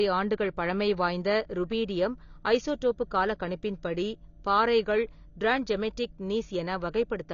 ஆண்டுகள் பழமை வாய்ந்த, ருபீடியம் ஐசோடோப்புக் காலக்கணிப்பின்படி, பாறைகள் டிராண்ட்ஜெமெய்டிக் க்னீஸ் என